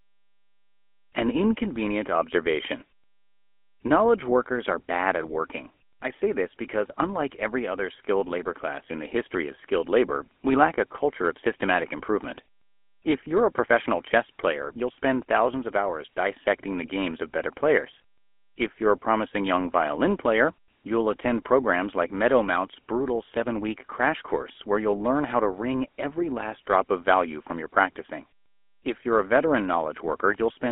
An inconvenient observation. Knowledge workers are bad at working. I say this because, unlike every other skilled labor class in the history of skilled labor, we lack a culture of systematic improvement. If you're a professional chess player, you'll spend thousands of hours dissecting the games of better players. If you're a promising young violin player, You'll attend programs like Meadowmount's brutal seven week crash course, where you'll learn how to wring every last drop of value from your practicing. If you're a veteran knowledge worker, you'll spend